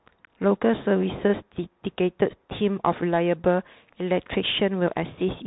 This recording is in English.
Local Service's dedicated team of reliable electricians will assist